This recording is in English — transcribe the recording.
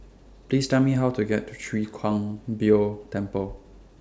Please Tell Me How to get to Chwee Kang Beo Temple